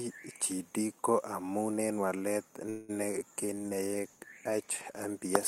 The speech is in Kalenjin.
PBGD ko amun en walet en keneyeek HMBS.